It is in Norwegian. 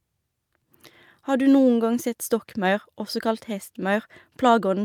Har du noen gang sett stokkmaur, også kalt hestemaur, plageånden